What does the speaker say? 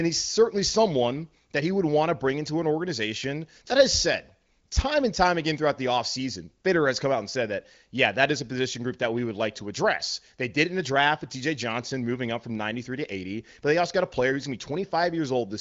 he's certainly someone that he would want to bring into an organization that has said, time and time again throughout the offseason, Bitter has come out and said that, yeah, that is a position group that we would like to address. They did it in the draft with DJ Johnson moving up from 93 to 80, but they also got a player who's going to be 25 years old this